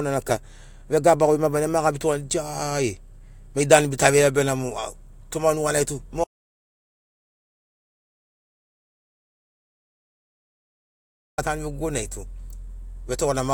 monana kika vegaba goi mabarana ema gabitogani togaiani mai danu bita veiga benamo to ma nuganai tum o tanuvegogo nai tu vetogana